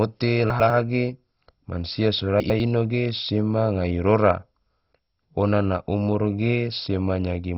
mote laha ge mansia sorai ino ge sema ngai rora, ona na umur ge sema nyagi